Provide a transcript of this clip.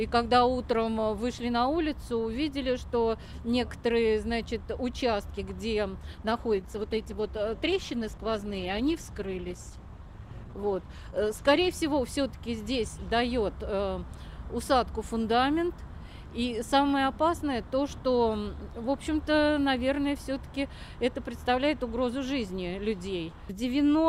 и когда утром э, вышли на улицу, увидели, что некоторые, значит, участки, где находятся вот эти вот э, трещины сквозные, они вскрылись. Вот. Э, скорее всего, все-таки здесь дает усадку фундамент – и самое опасное то, что, в общем-то, наверное, все-таки это представляет угрозу жизни людей. В